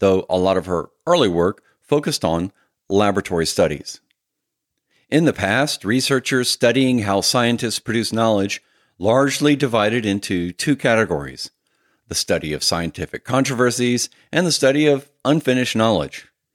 though a lot of her early work focused on laboratory studies. In the past, researchers studying how scientists produce knowledge largely divided into two categories the study of scientific controversies and the study of unfinished knowledge,